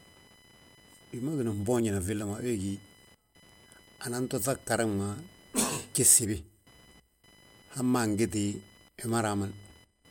wima gíni fnboonji nan filli ma we gí. Anan ŧag garaŋ ma gjif, gsibi hamma agiti wima raaman.